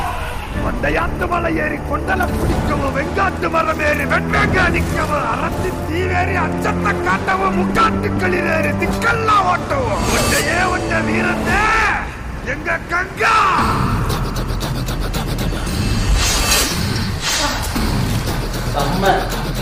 பண்டையாத்து மலை ஏறி கொண்டல பிடிக்கவும் வெங்காட்டு மரம் ஏறி வெண்மேங்க அடிக்கவும் அரசு தீவேறி அச்சத்தை காட்டவும் முக்காட்டுக்களில் ஏறி திக்கெல்லாம் ஓட்டவும் உன்னையே உன்ன வீரத்தே எங்க கங்கா செம்ம